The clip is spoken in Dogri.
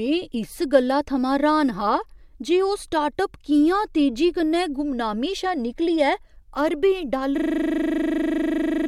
में इस गल्ला थमां र्हान हा जे ओह् स्टार्टअप कि'यां तेजी कन्नै गुमनामी शा निकलियै अरबें डालरें